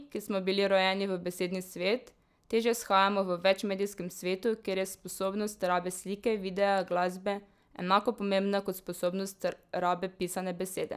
ki smo bili rojeni v besedni svet, težje shajamo v večmedijskem svetu, kjer je sposobnost rabe slike, videa, glasbe enako pomembna kot sposobnost rabe pisane besede.